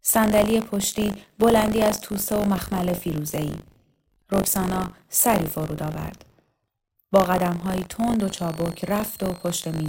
صندلی پشتی بلندی از توسه و مخمل فیروزه‌ای. رکسانا سری فرود آورد. با قدمهایی تند و چابک رفت و پشت میز